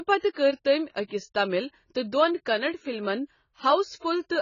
پتہٕ کٔر تٔمۍ أکِس تامل تہٕ دوٚن کننڑ فلمَن ہاؤس فل تہٕ